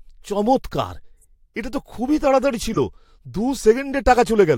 চমৎকার! এটা তো খুবই তাড়াতাড়ি ছিল। দু সেকেন্ডে টাকা চলে গেল।